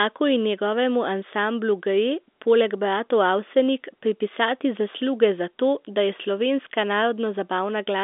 Slaku in njegovemu ansamblu gre, poleg bratov Avsenik, pripisati zasluge za to, da je slovenska narodnozabavna